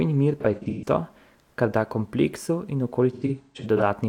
mir pa je tisto, kar da kompleksu in okolici še dodatni